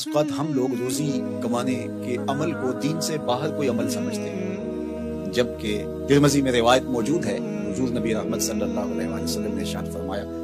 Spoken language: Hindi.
बाज़ात हम लोग रोज़ी कमाने के अमल को दीन से बाहर कोई अमल समझते हैं जबकि तिरमजी में रिवायत मौजूद है हुजूर नबी रहमत सल्लल्लाहु अलैहि वसल्लम ने शान फरमाया